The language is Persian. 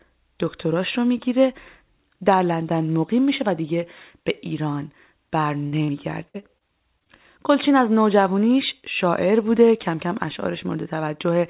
دکتراش رو میگیره در لندن مقیم میشه و دیگه به ایران بر نمیگرده. گلچین از نوجوانیش شاعر بوده کم کم اشعارش مورد توجه